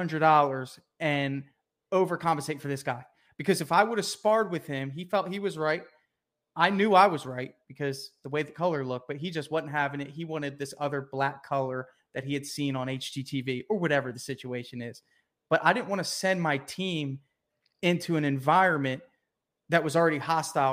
hundred dollars and overcompensate for this guy. Because if I would have sparred with him, he felt he was right. I knew I was right because the way the color looked, but he just wasn't having it. He wanted this other black color that he had seen on HGTV or whatever the situation is. But I didn't want to send my team into an environment that was already hostile